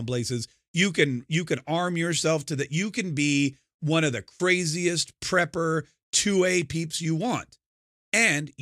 places. You can you can arm yourself to that. You can be one of the craziest prepper 2A peeps you want. And